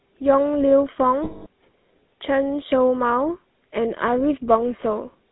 Yong Lew Foong Chen Show Mao and Ariff Bongso